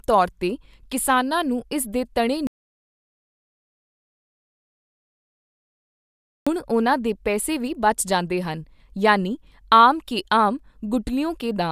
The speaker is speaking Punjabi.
ਤੌਰ ਤੇ ਕਿਸਾਨਾਂ ਨੂੰ ਇਸ ਦੇ ਤਣੇ ਨੂੰ ਹੁਣ ਉਨ੍ਹਾਂ ਦੇ ਪੈਸੇ ਵੀ ਬਚ ਜਾਂਦੇ ਹਨ, ਯਾਨੀ ਆਮ ਕੇ ਆਮ ਗੁਠਲੀਓਂ ਕੇ